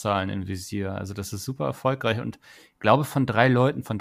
in Visier. Also das ist super erfolgreich und ich glaube von drei Leuten, von